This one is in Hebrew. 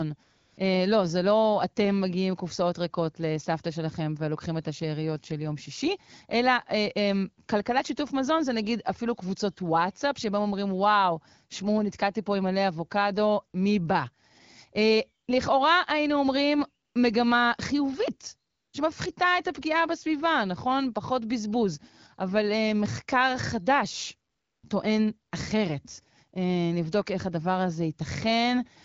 אה, לא, זה לא אתם מגיעים קופסאות ריקות לסבתא שלכם ולוקחים את השאריות של יום שישי, אלא אה, אה, כלכלת שיתוף מזון זה נגיד אפילו קבוצות וואטסאפ, שבהם אומרים, וואו, שמעו, נתקעתי פה עם מלא אבוקדו, מי בא? אה, לכאורה היינו אומרים, מגמה חיובית שמפחיתה את הפגיעה בסביבה, נכון? פחות בזבוז. אבל אה, מחקר חדש טוען אחרת. אה, נבדוק איך הדבר הזה ייתכן.